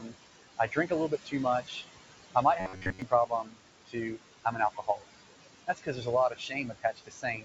I drink a little bit too much, I might have a drinking problem, to I'm an alcoholic. That's because there's a lot of shame attached to saying I'm an